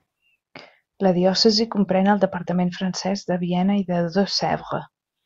La diòcesi comprèn el departament francès de Viena i de Deux-Sèvres.